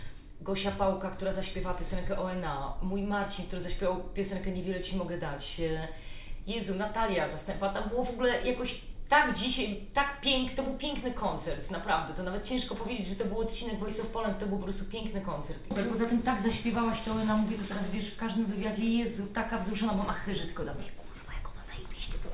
Gosia Pałka, która zaśpiewała piosenkę ONA. Mój Marcin, który zaśpiewał piosenkę Niewiele Ci Mogę Dać. Y, Jezu, Natalia Zastępa, tam było w ogóle jakoś tak dzisiaj, tak piękny, to był piękny koncert, naprawdę, to nawet ciężko powiedzieć, że to był odcinek Voice of Poland, to był po prostu piękny koncert. Poza tym tak zaśpiewałaś to, ona mówię to teraz, wiesz, w każdym wywiadzie, Jezu, taka wzruszona, bo machyrzy tylko do mnie, zajebiście to